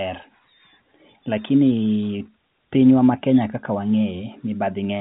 lakini piny wa makenya kaka wang'eye, mibadhi